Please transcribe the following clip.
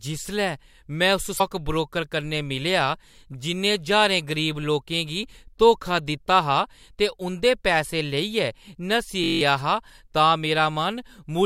जिसलै में उस स्टॉक ब्रोकर कन्नै मिलेआ जि'न्नै ज्हारें गरीब लोकें गी धोखा दित्ता हा ते उंʼदे पैसे लेइयै नस्सी गेआ हा तां मेरा मन